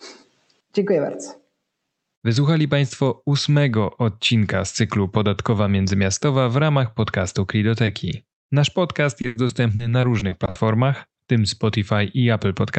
Dziękuję bardzo. Wysłuchali Państwo ósmego odcinka z cyklu Podatkowa Międzymiastowa w ramach podcastu Kridoteki. Nasz podcast jest dostępny na różnych platformach, w tym Spotify i Apple